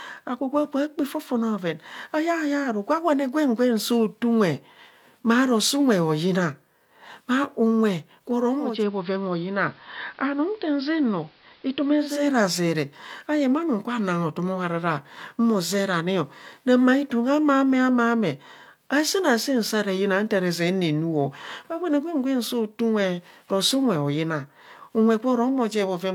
agwo gwa kubho kpaa fofone bhoven ayaya aro gwagwa gwen gwen soo tuu nwe ma rosee unwe hoyina ma unwe gwo ro humo jer bhovrn hoyina anum nta zaa no etoma ezerazere ayemo anum kabha nang hatom aharara mo zerani rama tum name homee asaan asaan saa razing ntara zeng renuu, gwagwa ne gwen gwen soo tuu nwe rosee unwe hoyina unwe gwo ro humo ojer bhoven